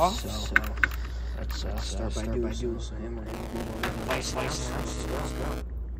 off, so let's uh, start by doing so. And we're going to move over to the vise now, so let's go.